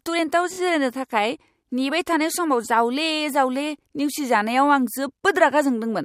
रेस्टुरेन्टआव जिरायनो थाखाय नेबाय थानाय समाव जावले जावले नेवसिजानायाव आं जोबोद रागा जोंदोंमोन!